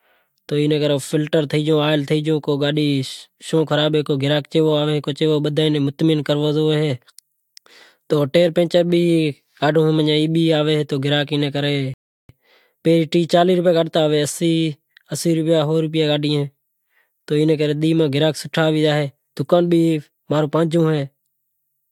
تو اینو فلٹر تھئی گیو گیئر خراب تھے گیو کو گراہک کیوو ہوئے کو کیوو ہوئے تو بدہاں نیں مطعمن کروا تو ٹیر پنچر بھی آوے پہلا ٹیھ چالیہہ روپیا کاڈھتا ہوے سو بئے سو کاڈھی زاں۔ دکان بھی مانجو پانجو ہوئے۔